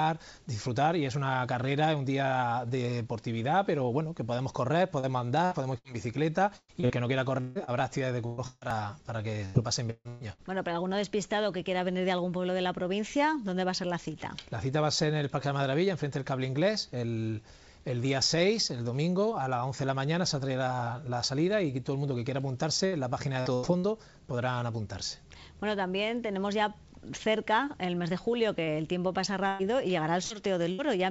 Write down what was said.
disfrutar y es una carrera, un día de deportividad, pero bueno, que podemos correr, podemos andar, podemos ir con bicicleta y el que no quiera correr habrá actividades de Curroja para, que se lo pasen bien los niños. Bueno, para alguno despistado que quiera venir de algún pueblo de la provincia, ¿dónde va a ser la cita? La cita va a ser en el Parque de la Maravilla, enfrente del cable inglés, el día 6, el domingo, a las 11 de la mañana se traerá la, la salida y todo el mundo que quiera apuntarse en la página de Todo Fondo podrán apuntarse. Bueno, también tenemos ya cerca, el mes de julio, que el tiempo pasa rápido, y llegará el sorteo del oro. Ya